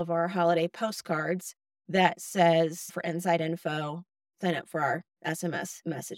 of our holiday postcards that says for inside info, sign up for our SMS messages.